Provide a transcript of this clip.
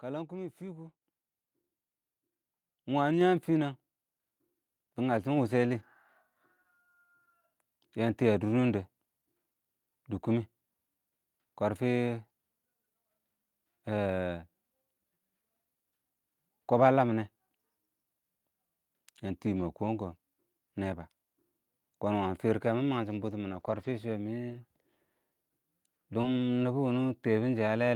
kə ləm kʊmɪ fɪ kʊ ɪng wənɪ yəəm fɪnɛn bɪ ngəltʊ ɪnng wɪshɛlɪ yəən tɪɪ ə dʊr nʊng dɛ, dɪɪ kʊʊmɪ, kɔrfɪ, kɔb ə ləm mɪ yɛ yəən tɪɪ mə kɔɔm-kɔɔm nɛbə, kɔɔn ɪng wəng fɪrɪ kɛ mɪ mənghshɪm bʊtɔmɪn ə kɔrfɪ lamina yate ma ksm kssm nedo ksm wang fɪrkɛ mɪ mangshem bʊtʊ mɪne a fɪshɛ mɪ, dʊng nɪbʊ wʊnʊ ɪn tɛɛ bɪn shɪ yɛ ə lɛ